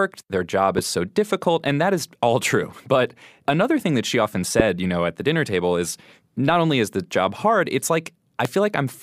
their job is so difficult, and that is all true. But another thing that she often said, you know, at the dinner table is not only is the job hard, it's like, I feel like I'm